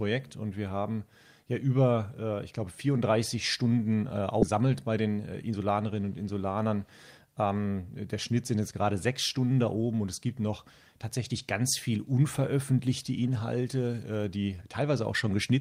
Projekt. Und wir haben ja über, ich glaube, 34 Stunden Aufnahmen gesammelt bei den Insulanerinnen und Insulanern. Ähm, der Schnitt sind jetzt gerade sechs Stunden da oben und es gibt noch tatsächlich ganz viel unveröffentlichte Inhalte, äh, die teilweise auch schon geschnitten